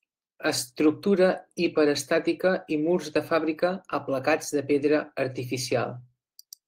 Estructura hiperestàtica i murs de fàbrica aplacats de pedra artificial.